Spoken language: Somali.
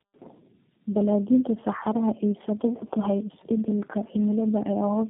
Balaadhinta saxaraha ay sabab u tahay isbedelka cimilada ayaa hoos